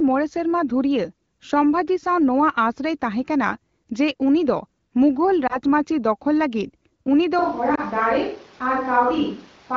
ᱢᱚᱬᱮ ᱥᱮᱨᱢᱟ ᱫᱷᱩᱨᱭᱟᱹ ᱥᱚᱢᱵᱷᱟᱡᱤ ᱥᱟᱣ ᱱᱚᱣᱟ ᱟᱹᱥᱨᱮᱭ ᱛᱟᱦᱮᱸᱠᱟᱱᱟ, ᱡᱮ ᱩᱱᱤ ᱫᱚ ᱢᱩᱜᱷᱚᱞ ᱨᱟᱡᱽᱢᱟᱹᱪᱤ ᱫᱚᱠᱷᱚᱞ ᱞᱟᱹᱜᱤᱫ ᱩᱱᱤ ᱫᱚ ᱦᱚᱲᱟᱜ ᱫᱟᱲᱮ ᱟᱨ ᱠᱟᱣᱰᱤ